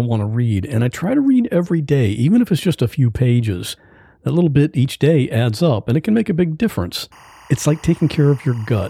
want to read, and I try to read every day, even if it's just a few pages. That little bit each day adds up, and it can make a big difference. It's like taking care of your gut.